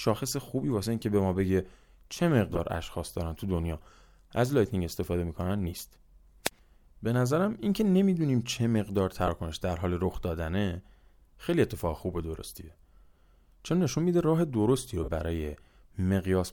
شاخص خوبی واسه اینکه به ما بگه چه مقدار اشخاص دارن تو دنیا از لایتنینگ استفاده میکنن نیست به نظرم اینکه نمیدونیم چه مقدار تراکنش در حال رخ دادنه خیلی اتفاق خوب و درستیه چون نشون میده راه درستی رو برای مقیاس